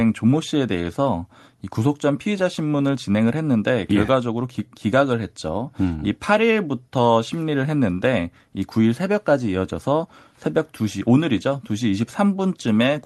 조모 씨에 대해서 이 구속전 피의자 신문을 진행을 했는데 예. 결과적으로 예. 기, 각을 했죠. 음. 이 8일부터 심리를 했는데 이 9일 새벽까지 이어져서 새벽 2시, 오늘이죠. 2시 23분쯤에